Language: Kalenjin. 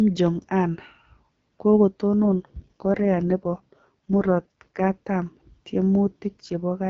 Jong Un: Kokotonon Korea nebo murogatam tyemutik chebo